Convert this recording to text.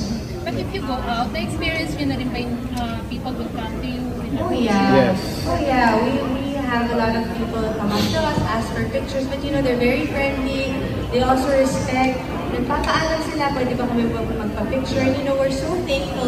But if you go out, the experience nyo na uh, people will come to you Oh, oh yeah. Yes. Oh yeah. We, we have a lot of people come up to us, ask for pictures, but you know, they're very friendly. They also respect. Nagpapaalam sila, pwede ba kami magpa-picture? And you know, we're so thankful